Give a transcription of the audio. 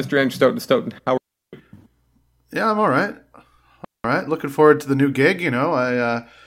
Mr. Andrew Stoeten. Stoeten, how Yeah, I'm all right. right. Looking forward to the new gig. You know, I uh,